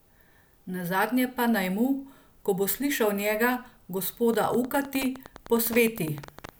Nazadnje pa naj mu, ko bo slišal njega, gospoda, ukati, posveti.